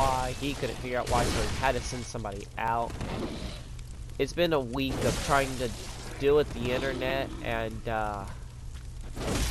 why. He couldn't figure out why, so he had to send somebody out. It's been a week of trying to deal with the internet and uh,